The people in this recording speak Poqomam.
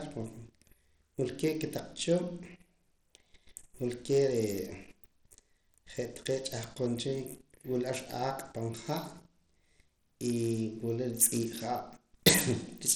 wilkee' kotaq chub' wilkee' re' je' taqee' ch'ahkoon cha wula ar aq' pan ha' yyy wila tz'iir ha'